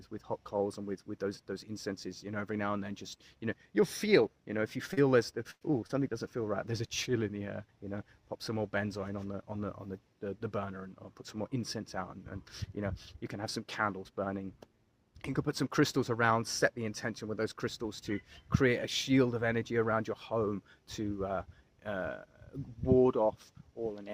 with hot coals and with, with those those incenses. You know, every now and then, just you know, you'll feel. You know, if you feel there's the, oh something doesn't feel right, there's a chill in the air. You know, pop some more benzoin on the on the on the, the, the burner and put some more incense out, and, and you know, you can have some candles burning you can put some crystals around, set the intention with those crystals to create a shield of energy around your home to uh, uh, ward off all and